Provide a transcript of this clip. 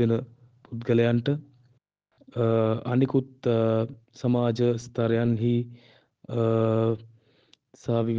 වෙන පුද්ගලයන්ට අනෙකුත් සමාජ ස්ථරයන්හි සහ